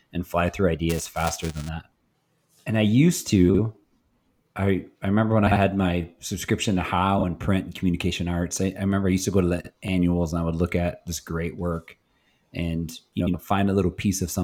and fly through ideas faster than that. And I used to, I, I remember when I had my subscription to How and Print and Communication Arts, I, I remember I used to go to the annuals and I would look at this great work and, you know, find a little piece of